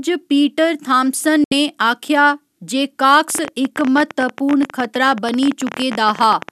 Peter Thompson ने आखेआ जे काक्स इक म्हत्तवपूर्ण खतरा बनी चुके दा हा